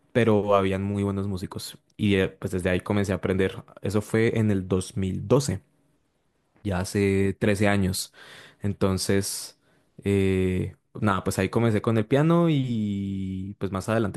pero habían muy buenos músicos. Y eh, pues desde ahí comencé a aprender. Eso fue en el 2012, ya hace 13 años. Entonces, eh, nada, pues ahí comencé con el piano y pues más adelante